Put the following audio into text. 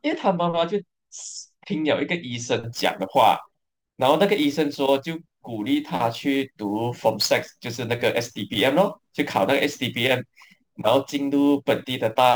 因为他妈妈就听了一个医生讲的话，然后那个医生说就鼓励他去读 Form Six，就是那个 s d b m 咯，就考那个 s d b m 然后进入本地的大